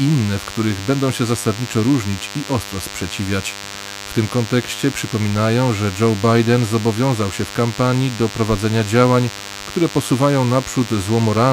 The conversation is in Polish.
inne, w których będą się zasadniczo różnić i ostro sprzeciwiać. W tym kontekście przypominają, że Joe Biden zobowiązał się w kampanii do prowadzenia działań, które posuwają naprzód zło moralne,